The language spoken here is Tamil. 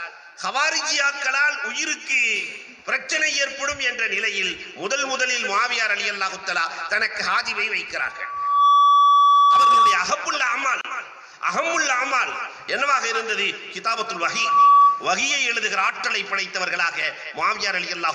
ஹவாரிஜியாக்களால் உயிருக்கு பிரச்சனை ஏற்படும் என்ற நிலையில் முதல் முதலில் மாவியார் அலி அல்லாஹுத்தலா தனக்கு ஹாஜிவை வைக்கிறார்கள் அவர்களுடைய அகப்புள்ள அம்மாள் அகமுள்ள அம்மாள் என்னவாக இருந்தது கிதாபத்துல் வகி வகியை எழுதுகிற ஆற்றலை படைத்தவர்களாக மாமியார் அலி